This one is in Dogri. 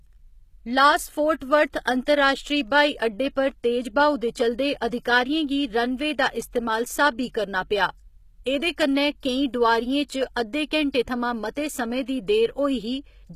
लास फोर्ट वर्थ अंतरराश्ट्री ब्हाईअड्डे पर तेज ब्हाऊ दे चलदे अधिकारियें गी रनवे दा इस्तेमाल स्हाबी करना पेआ, एह्‌दे कन्नै केईं डोआरियें च अध्दे घैंटे थमां मते समें दी देर होई ही